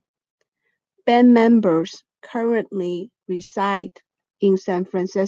Band members currently reside in San Francisco